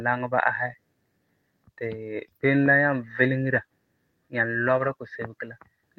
laŋɛ ba'asɛ, ti peno nyaa vileŋera nyaa lɔbera kusebego la,